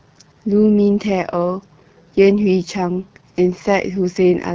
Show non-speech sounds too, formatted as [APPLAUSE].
[NOISE] Lu Ming Teh Earl Yan Hui Chang and Syed Hussein